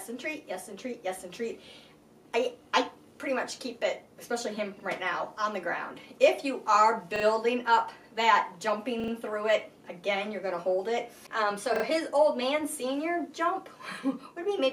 and treat, yes and treat, yes and treat. I, I pretty much keep it, especially him right now, on the ground. If you are building up that jumping through it, again, you're gonna hold it. Um, so his old man senior jump would be maybe